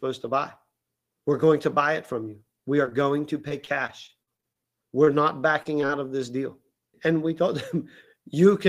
supposed to buy. We're going to buy it from you. We are going to pay cash. We're not backing out of this deal. And we told them, You can